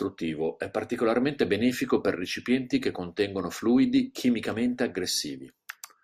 costruttivo è particolarmente benefico per recipienti che contengono fluidi chimicamente aggressivi.